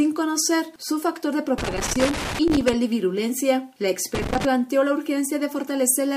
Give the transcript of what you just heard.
conocer su factor de propagación y nivel de virulencia. La experta planteó la urgencia de fortalecer la